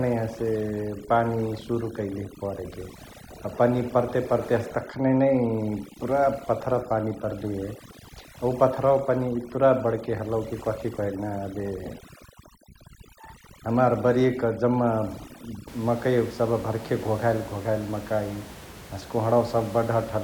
हसे पानी सुरु कैलिहे परके, अ पनिया परते परते हसे तखनही नै पुरा पथरा पानी परलेहे, उ पथरावा पनिया इतुरा बड्के हलौ कि कथी कहेके ना एबे हमार बारीयाक जम्मा मकैया सभ भर्के घोघाइली घोघाइली मकाइ, हसे कोहडवा सभ बढहट